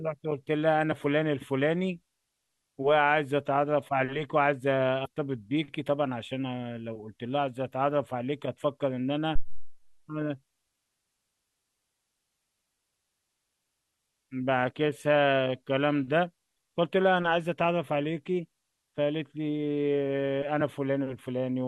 رحت قلت لها انا فلان الفلاني وعايز اتعرف عليك وعايز ارتبط بيكي طبعا عشان أنا لو قلت لها عايز اتعرف عليك هتفكر ان انا بعكسها الكلام ده قلت لها انا عايز اتعرف عليكي فقالت لي انا فلان الفلاني